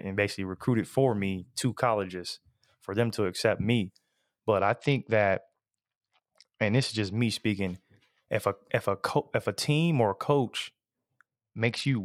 and basically recruited for me two colleges for them to accept me. But I think that, and this is just me speaking, if a if a co- if a team or a coach makes you